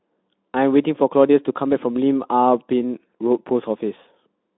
I'm waiting for Claudius to come back from Lim Ah Pin Road Post Office